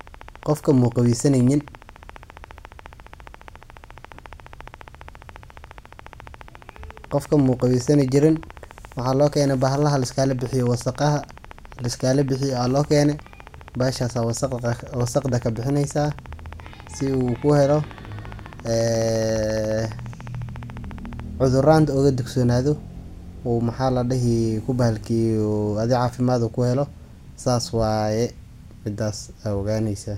think qofka mu qaweysanaynin, waxa loo keene bahala laiskalabixiyo wasaqaha laiskalabixiyo aya loo keene bahashas wasaqda ka bixisa si u heelo cudharanta oga digsonado uu cafimaad u kuhelo sidhas waye midas aa oganeysa.